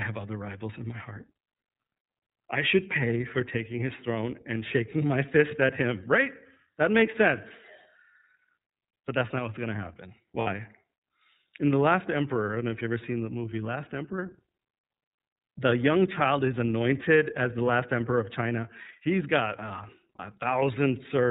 have other rivals in my heart. I should pay for taking his throne and shaking my fist at him, right? That makes sense. But that's not what's going to happen. Why? In The Last Emperor, I don't know if you've ever seen the movie Last Emperor. The young child is anointed as the last emperor of China. He's got uh, a thousand